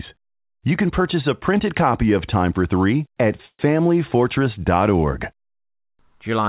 You can purchase a printed copy of Time for Three at FamilyFortress.org. July